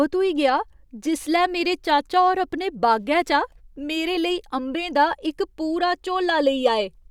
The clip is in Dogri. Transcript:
होई गेआ जिसलै मेरे चाचा होर अपने बागै चा मेरे लेई अंबें दा इक पूरा झोला लेई आए।